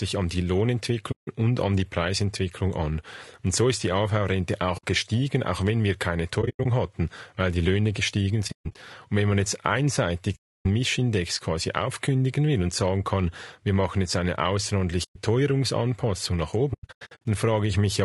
sich an die Lohnentwicklung und an die Preisentwicklung an. Und so ist die AV-Rente auch gestiegen, auch wenn wir keine Teuerung hatten, weil die Löhne gestiegen sind. Und wenn man jetzt einseitig Mischindex quasi aufkündigen will und sagen kann, wir machen jetzt eine außerordentliche Teuerungsanpassung nach oben, dann frage ich mich, ja,